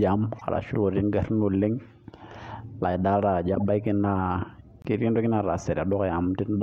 otii jam ashu otii garin oleng naa edolita Ajo kelelek etii enkoki natase tedukuya amu tenidol